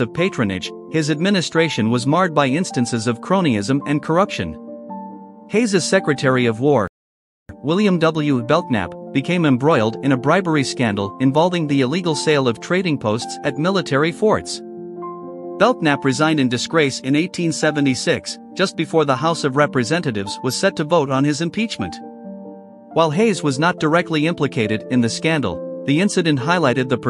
of patronage, his administration was marred by instances of cronyism and corruption. Hayes's Secretary of War, William W. Belknap, became embroiled in a bribery scandal involving the illegal sale of trading posts at military forts. Belknap resigned in disgrace in 1876, just before the House of Representatives was set to vote on his impeachment. While Hayes was not directly implicated in the scandal, the incident highlighted the